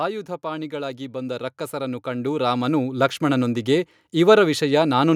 ಆಯುಧಪಾಣಿಗಳಾಗಿ ಬಂದ ರಕ್ಕಸರನ್ನು ಕಂಡು ರಾಮನು ಲಕ್ಷ್ಮಣನೊಂದಿಗೆ ಇವರ ವಿಷಯ ನಾನು